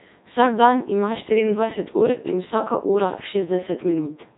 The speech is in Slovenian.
Vsak dan ima štiriindvajset ur in vsaka ura šestdeset minut.